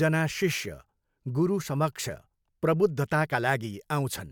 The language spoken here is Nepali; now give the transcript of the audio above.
एकजना शिष्य गुरु समक्ष प्रबुद्धताका लागि आउँछन्।